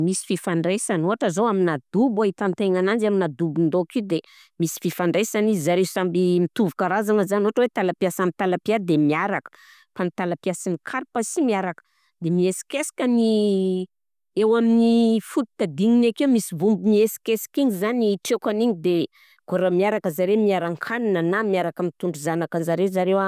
misy fifandraisany, ôhatra zao amina dobo ahitantegna ananjy, amina dobon-dôko i de misy fifandraisany izy zare samby mitovy karazagna zany, ôhatra hoe talapià samby talapià de miaraka, fa ny talapià sy ny carpe sy miaraka, de miesikesika ny eo amin'ny foto-tadigniny ake misy vombo mihesikesiky igny zany treokanigny de koa raha miaraka zare miaran-kanina na miaraka mitondry zanakanjare zareo an